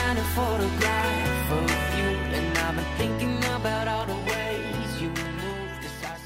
at a photograph